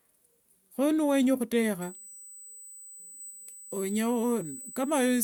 kho niwenya khutekha, kama